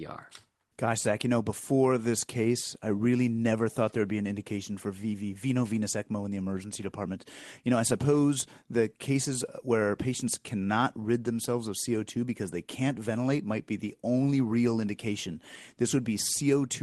ER? Gosh, Zack, you know, before this case, I really never thought there would be an indication for VV, veno venous ECMO in the emergency department. You know, I suppose the cases where patients cannot rid themselves of CO2 because they can't ventilate might be the only real indication. This would be CO2